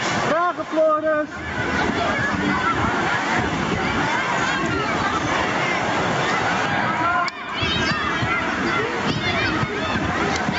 Vragen, Floris.